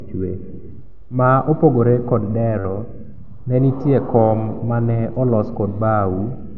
chwe. Ma opogore kod dero ne nitie kom maneolos kod bao